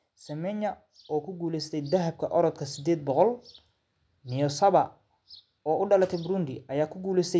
Semenya oo ku guulaysatay dahabka orodka sideed boqool, Niyonsaba oo u dhalatay Burundi ayaa ku guulaysatay